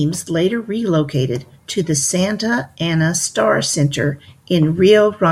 teams later relocated to the Santa Ana Star Center in Rio